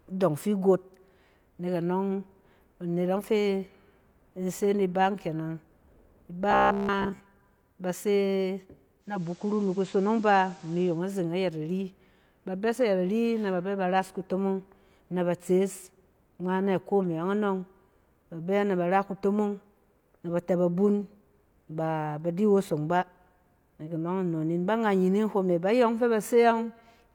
idↄng ti fot nek anↄng banet ↄng fɛ in se nib a kanang. Ibɛ kuma ba se na bukuru ni skusonong ba imi yong azeng ayɛt ari. Ba bɛs ayɛt ari nɛ ba bɛs bar as kutomong nɛ bat sees, ngma na ako me ↄng anↄng. Ba bɛ naba ra kutomong nɛ ba tɛ ba bun, ba ba di wosong ba, anↄng nnon nin. Ba’ngannyining hom e bayↄng fɛ ba se ↄng